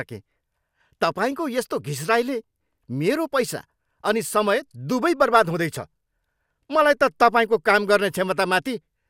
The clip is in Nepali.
तपाईँको यस्तो घिस्राइले मेरो पैसा अनि समय दुवै बर्बाद हुँदैछ, मलाई त तपाईँको काम गर्ने क्षमतामाथि